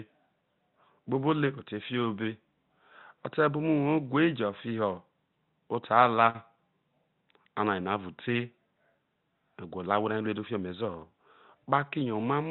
kpobo olehg whefe fie ho̱ obei o̱ te̱ bo̱ omouwou owhre jo̱ fiho oto ula ano oyena aro̱ o te me̱ gwolo ahwo no̱ a re̱ nedo fiho ome̱ ezo ho̱ kpakiyo omamo